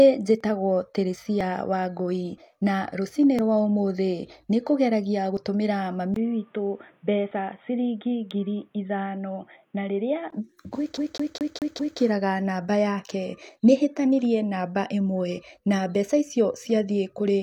njĩtagwo Teresia Wangũi, na rũcinĩ rũa ũmũthĩ, nĩngũgeragia gũtũmĩra mami witũ mbeca ciringi ngiri ithano, na rĩrĩa ngũĩkĩraga namba yake, nĩhĩtanirie namba ĩmwe na mbeca icio ciathiĩ kũrĩ